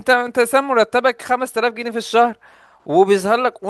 انت انت سام مرتبك 5000 جنيه في الشهر وبيظهر لك